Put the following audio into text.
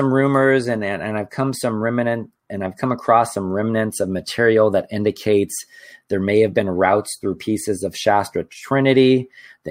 rumors and, and, and I've come some remnant and I've come across some remnants of material that indicates there may have been routes through pieces of Shasta Trinity,